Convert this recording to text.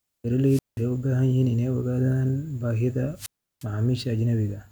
Beeralaydu waxay u baahan yihiin inay ogaadaan baahida macaamiisha ajnabiga ah.